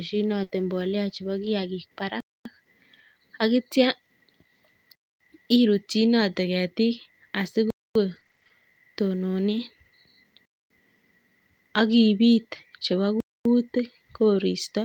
iteshinate mbolea chebo kiagik barak akitcha iratchinate ketik asikotonone akibiit chebo kutik, koristo,